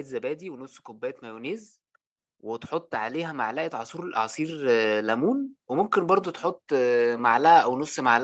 زبادي ونص كوباية مايونيز وتحط عليها معلقة عصير عصير آه، ليمون وممكن برضو تحط آه، معلقة او نص معلقة